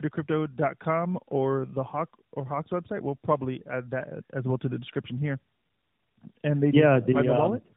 tourdecrypto.com or the Hawk or Hawk's website. We'll probably add that as well to the description here, and they just yeah, the, find the um, wallet.